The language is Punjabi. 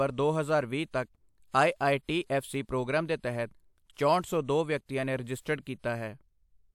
ਦੋ ਹਜ਼ਾਰ ਵੀਹ ਤੱਕ, ਆਈਆਈਟੀਐਫ਼ਸੀ ਪ੍ਰੋਗਰਾਮ ਦੇ ਤਹਿਤ ਚੋਂਹਠ ਸੌ ਦੋ ਵਿਅਕਤੀਆਂ ਨੇ ਰਜਿਸਟਰਡ ਕੀਤਾ ਹੈ।